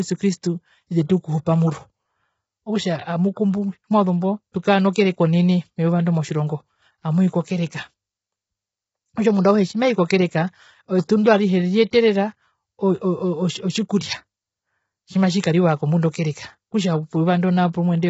jesu kristu ete tuyekuhupa muro okutja amukumbu tjitwazumbo tukara nokereka onene meuva ndo motjirongo amwi kokereka okutja omundu auhe tjimai kokereka etundu arihe riyeterera oo oo otjikuria tjimatjikariwa kombunda okereka okutja euvando nao inde